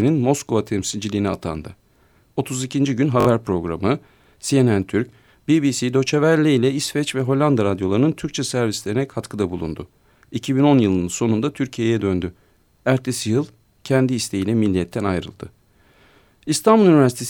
Moskova temsilciliğine atandı. 32. gün haber programı, CNN Türk, BBC Deutsche Welle ile İsveç ve Hollanda radyolarının Türkçe servislerine katkıda bulundu. 2010 yılının sonunda Türkiye'ye döndü. Ertesi yıl kendi isteğiyle milliyetten ayrıldı. İstanbul Üniversitesi